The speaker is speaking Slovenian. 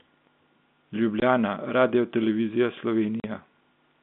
Ljubljana, Radiotelevizija Slovenija.